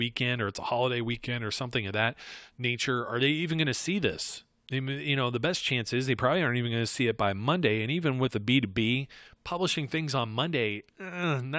weekend or it's a holiday weekend or something of that nature are they even going to see this they, you know the best chance is they probably aren't even going to see it by Monday and even with a B2B publishing things on Monday, eh, not